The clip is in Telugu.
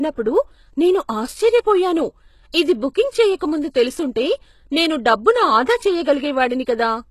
చెప్పినప్పుడు నేను ఆశ్చర్యపోయాను, ఇది బుకింగ్ చేయక ముందు తెలిసుంటే నేను డబ్బును ఆదా చేయగలిగేవాడిని కదా!